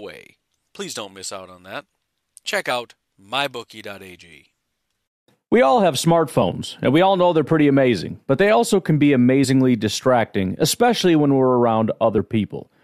giveaway. Please don't miss out on that. Check out mybookie.ag. We all have smartphones, and we all know they're pretty amazing, but they also can be amazingly distracting, especially when we're around other people.